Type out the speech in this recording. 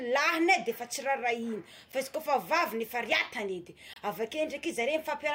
lahiné defa tsy rarahigny fa izy ko efa vavigny efa rihatany edy avakeo dray zareo